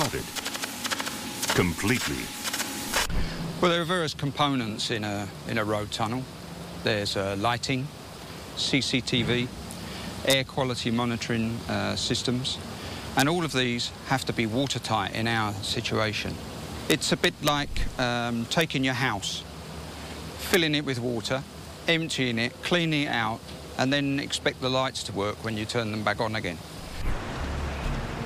flooded completely. Well, there are various components in a, in a road tunnel. There's uh, lighting, CCTV, air quality monitoring uh, systems, and all of these have to be watertight in our situation. It's a bit like um, taking your house, filling it with water, emptying it, cleaning it out, and then expect the lights to work when you turn them back on again.